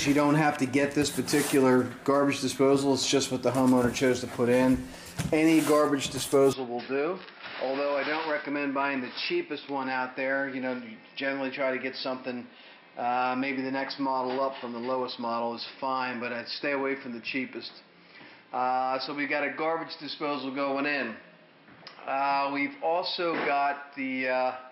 You don't have to get this particular garbage disposal. It's just what the homeowner chose to put in any garbage disposal will do. Although I don't recommend buying the cheapest one out there. You know, you generally try to get something, uh, maybe the next model up from the lowest model is fine, but I'd stay away from the cheapest. Uh, so we've got a garbage disposal going in. Uh, we've also got the uh,